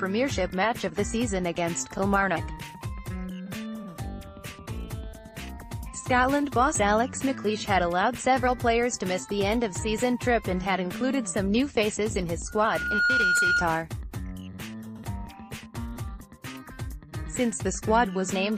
premiership match of the season against Kilmarnock. Scotland boss Alex McLeish had allowed several players to miss the end-of-season trip and had included some new faces in his squad, including Souttar. Since the squad was named